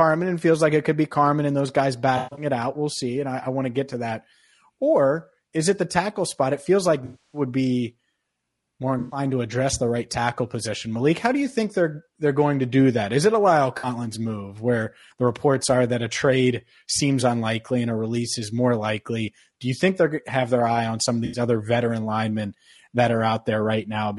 Carman and feels like it could be Carman and those guys battling it out. We'll see. And I, I want to get to that. Or is it the tackle spot? It feels like would be more inclined to address the right tackle position. Malik, how do you think they're they're going to do that? Is it a La'el Collins's move where the reports are that a trade seems unlikely and a release is more likely? Do you think they have their eye on some of other veteran linemen that are out there right now?